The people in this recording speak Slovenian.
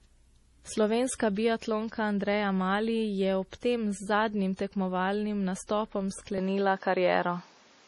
Slovenska biatlonka Andreja Mali je ob tem z zadnjim tekmovalnim nastopom sklenila kariero.